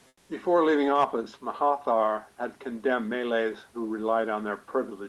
Before leaving office, Mahathir had condemned Malays who relied on their privileges.